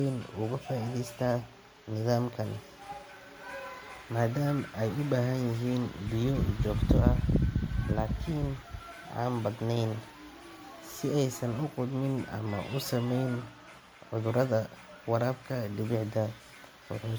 weyn uga faa’iideysta nidaamkan, maadaama ay u baahan yihiin biyo joogto ah laakiin aan badnayn, si aysan u qudhmin ama u saameyn cudurada. Waraabka dhibicda wuxuu